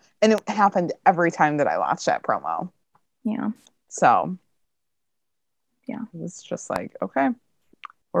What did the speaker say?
and it happened every time that i watched that promo yeah so yeah it's just like okay we're